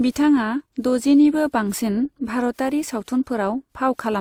बिथाङा द'जिनिबो बांसिन भारतारि सावथुनफोराव फाव